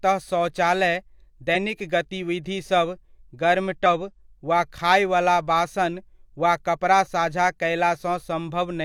शौचालय, दैनिक गतिविधिसभ, गर्म टब, वा खायवला बासन वा कपड़ा साझा कयलासँ सम्भव